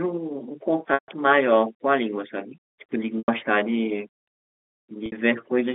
um, um contato maior com a língua, sabe? Tipo, de gostar de, de ver coisas